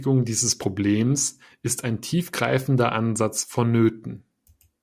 dieses Problems ist ein tief greifender Ansatz vonnöten.